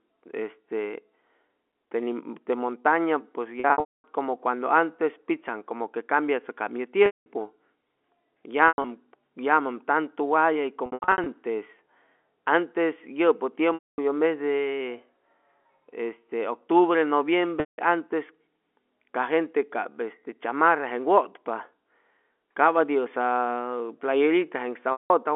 este te montaña pues wat ye como cuando antes pitzaŋ como que cambiachʉam ye tiempu yamam yamam tantu wayay como antes anytes yʉpʉ tiempu ye mes de este octubre, noviembre antes ca gante cap este chamarrajeŋ wʉtpa cap wat yʉsa playerita jeŋsta wʉta